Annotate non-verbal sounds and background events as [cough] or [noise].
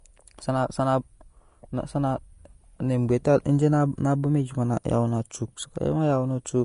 saka [hesitation] zhoma ayawo no cuk